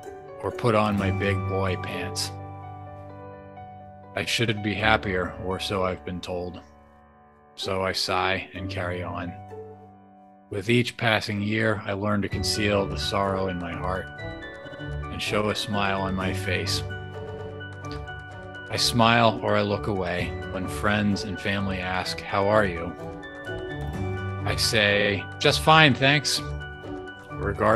or put on my big boy pants. I should be happier, or so I've been told. So I sigh and carry on. With each passing year, I learn to conceal the sorrow in my heart and show a smile on my face I smile or I look away when friends and family ask, How are you? I say, Just fine, thanks, regardless